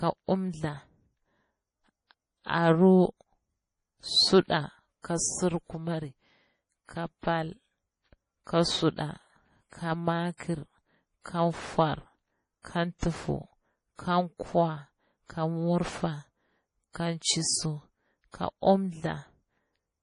ka umtha, aru suda ka surkumari, ka pal, ka suɗa, ka makir, kan nfor, kan ntufu, kan nkwa, ka murfa, kan ncisu, ka umtha,